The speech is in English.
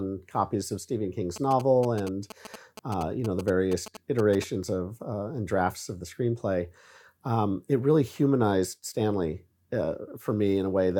copies of Stephen King's novel and uh, you know the various iterations of uh, and drafts of the screenplay. Um, it really humanized Stanley uh, for me in a way